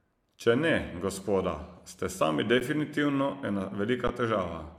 Če ne, gospoda, ste sami definitivno ena velika težava!